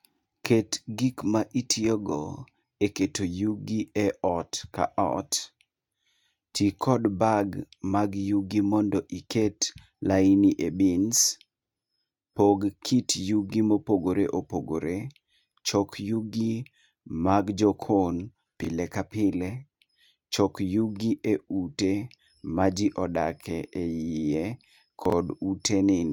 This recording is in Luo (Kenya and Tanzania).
Ket gikma itiyogo e keto yugi e ot ka ot, ti kod bag mag yugi mondo iket laini e bins, pog kit yugi mopogore opogore, chok yugi mag jokon pile ka pile, chok yugi e ute ma ji odake e iye kod ute nindo,